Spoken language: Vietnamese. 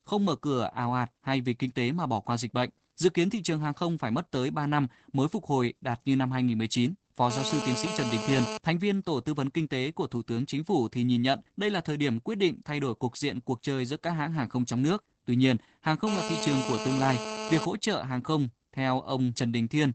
không mở cửa ào ạt hay vì kinh tế mà bỏ qua dịch bệnh. Dự kiến thị trường hàng không phải mất tới 3 năm mới phục hồi đạt như năm 2019. Phó giáo sư tiến sĩ Trần Đình Thiên, thành viên tổ tư vấn kinh tế của Thủ tướng Chính phủ thì nhìn nhận đây là thời điểm quyết định thay đổi cục diện cuộc chơi giữa các hãng hàng không trong nước. Tuy nhiên, hàng không là thị trường của tương lai, việc hỗ trợ hàng không theo ông Trần Đình Thiên